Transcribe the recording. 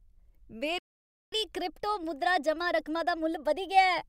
मेरी क्रिप्टो मुद्रा जमा रकमा दा मुल्ल बधी गेआ ऐ।